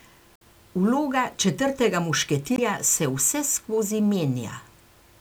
Vloga četrtega mušketirja se vseskozi menja.